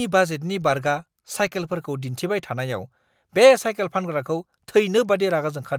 बाजेटनि बारगा साइकेलफोरखौ दिन्थिबाय थानायाव बे साइकेल फानग्राखौ थैनो बायदि रागा जोंखादों